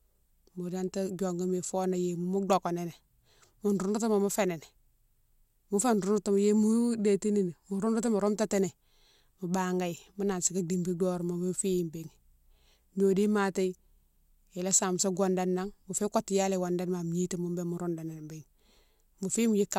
mo gnata diongouni mo fona yéma mo dokéni ni, mo roundoutouma mo féni ni mo fé roundoutouma yéma mo détini, roundoutima mo roumtitini banguéghi mo nansi ké dibi dorema mo fiyi béne, gnodiou matéghi ila same sa gouwandane nan mo féyi kotou yalé wandane nan a gnity moune bé mo roundoni bé, mo fi dji